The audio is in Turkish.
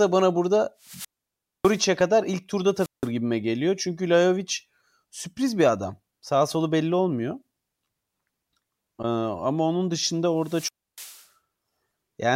bana burada kadar ilk turda gibime geliyor. Çünkü Lajovic sürpriz bir adam. Sağ solu belli olmuyor. Ee, ama onun dışında orada